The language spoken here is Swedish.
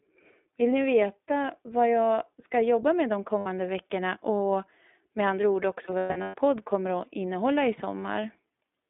Vill ni veta vad jag ska jobba med de kommande veckorna och med andra ord också vad denna podd kommer att innehålla i sommar?